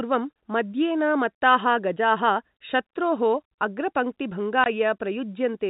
पूर्वं मद्येन मत्ताः गजाः शत्रोः अग्रपङ्क्तिभङ्गाय प्रयुज्यन्ते